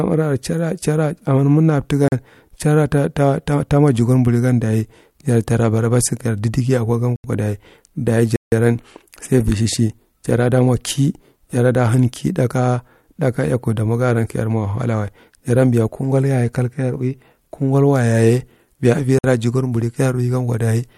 manna cara, cara, amar manna aptagan carata, ta tamwa jugun baligandayi jarta barabasa kayar ddiki akwagankwa dayi bayi jaran si vashishi jaradamwa ki, jarada hanki ɗaka, ɗaka eyeku damwaga aran kayarmwa wahalewa. Jaran biya kungalyaye kal kayar ui, kangalwa yaye biya ivira jugunbali kayar uigankwa dayi